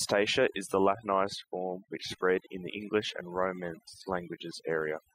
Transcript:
"Lusatia" is the Latinised form which spread in the English and Romance languages area.